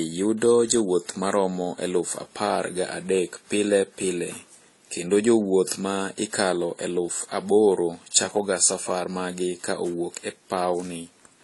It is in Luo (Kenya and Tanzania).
yudo jowuoth maromo eluf apar ga dek pile pile, kendo jowuoth ma ikalo eluf aboro chakoga safar margi ka owuok e paw ni